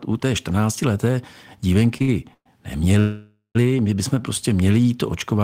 u té 14-leté dívenky neměli. My bychom prostě měli to očkování